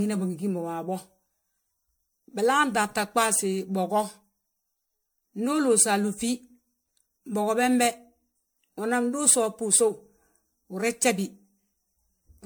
bângina bo ngi gíma waabo. Bilaantaa tta ɓaasi bogo, ndu uluusa alúŧi, bogo bembe, unan, ndu usoofbi usów. Urejjabi,